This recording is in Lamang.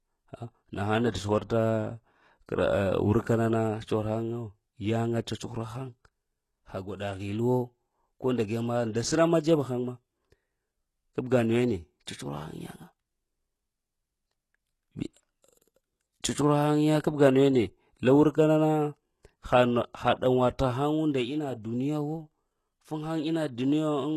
na haŋ na da cuhurata, wurka nana cuhura haŋ yaŋa wo nahan ha gwaɗa hilli wo ko ndage ma nda sra ma dzeb haŋ kabga nuwene cacurahaŋ yaŋa. Cucuhurahaŋ gaŋa kabga nuwene la wurka nana, ha na ha ɗaŋ gwa lahaŋ wo nda ina duniya wo. Fuŋ haŋ ina duniya ŋ